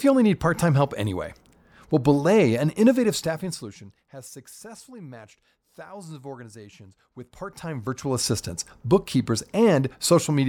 you only need part time help anyway? Well, Belay, an innovative staffing solution, has successfully matched thousands of organizations with part time virtual assistants, bookkeepers, and social media